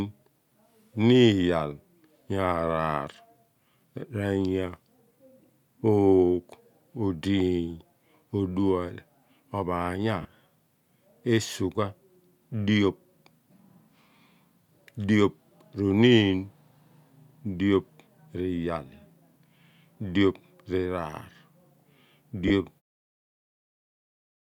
niyaal yaraar rayaa oogh odiiny odual ophaanya esugha diop diop roniin diop riyaal diop riyaar diop riyaar